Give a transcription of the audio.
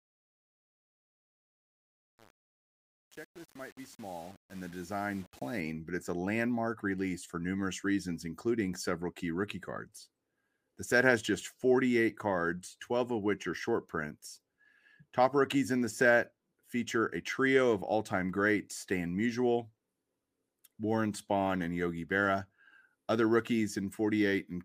made a set of cards for the sport. The checklist might be small and the design plain, but it's a landmark release for numerous reasons, including several key rookie cards. The set has just 48 cards, 12 of which are short prints. Top rookies in the set feature a trio of all time greats Stan Musial, Warren Spahn, and Yogi Berra. Other rookies in 48